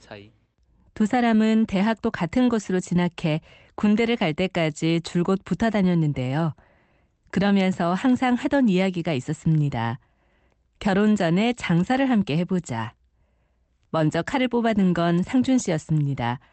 사이. 두 사람은 대학도 같은 곳으로 진학해 군대를 갈 때까지 줄곧 붙어 다녔는데요. 그러면서 항상 하던 이야기가 있었습니다. 결혼 전에 장사를 함께 해보자. 먼저 칼을 뽑아낸 건 상준 씨였습니다.